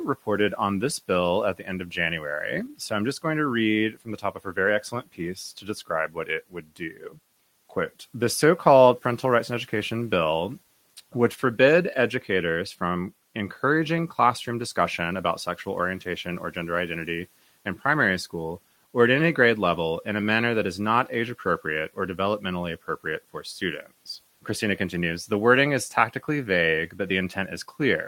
reported on this bill at the end of January, so I'm just going to read from the top of her very excellent piece to describe what it would do. Quote The so called Parental Rights in Education bill would forbid educators from encouraging classroom discussion about sexual orientation or gender identity in primary school or at any grade level in a manner that is not age appropriate or developmentally appropriate for students. Christina continues The wording is tactically vague, but the intent is clear.